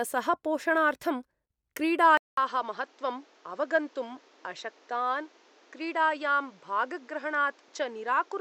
मनसः पोषणार्थं क्रीडायाः महत्त्वम् अवगन्तुम् अशक्तान्, क्रीडायां भागग्रहणात् च निराकुर्वतः